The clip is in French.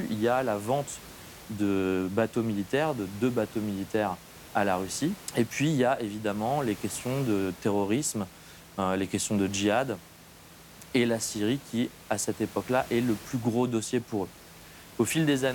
il y a la vente de bateaux militaires, de deux bateaux militaires à la Russie. Et puis, il y a évidemment les questions de terrorisme, euh, les questions de djihad, et la Syrie qui, à cette époque-là, est le plus gros dossier pour eux. Au fil des